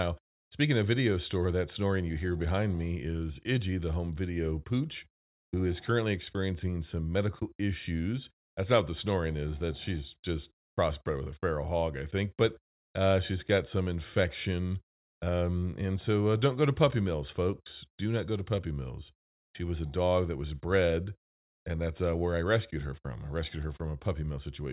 Ohio. Speaking of video store, that snoring you hear behind me is Iggy, the home video pooch, who is currently experiencing some medical issues. That's not what the snoring is, that she's just crossbred with a feral hog, I think. But uh, she's got some infection um, and so uh, don't go to puppy mills, folks. Do not go to puppy mills. She was a dog that was bred, and that's uh, where I rescued her from. I rescued her from a puppy mill situation.